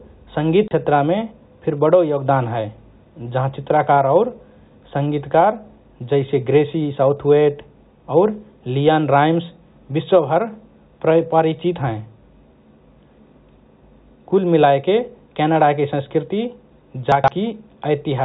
संगीत क्षेत्रमे फिर बडो योगदान हए, जहाँ चित्रकार और संगीतकार जैसे ग्रेसी साउथवेट और लियान राइम्स विश्वभर पर–परिचित हएँ । कुल मिलाएके क्यानडाकि संस्कृति जाकि ऐतिहासिक